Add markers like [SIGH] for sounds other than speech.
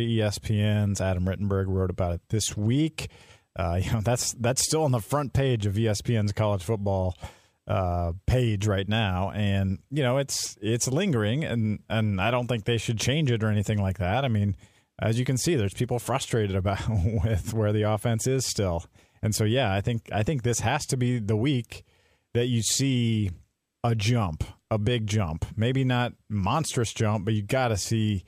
ESPN's Adam Rittenberg wrote about it this week. Uh, [LAUGHS] you know that's that's still on the front page of ESPN's college football uh, page right now, and you know it's it's lingering, and and I don't think they should change it or anything like that. I mean, as you can see, there's people frustrated about [LAUGHS] with where the offense is still. And so yeah, I think I think this has to be the week that you see a jump, a big jump. Maybe not monstrous jump, but you got to see